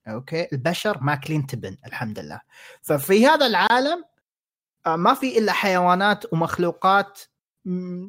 اوكي البشر ماكلين تبن الحمد لله ففي هذا العالم آه، ما في الا حيوانات ومخلوقات